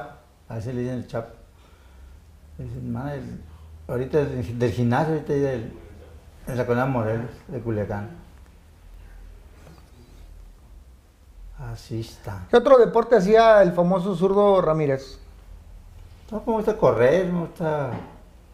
a veces le dicen el Chap. Es hermano ahorita del, del, gimnasio, ahorita del, de la colonia de Morelos, de Culiacán. Así está. ¿Qué otro deporte hacía el famoso zurdo Ramírez? No, pues me gusta correr, me gusta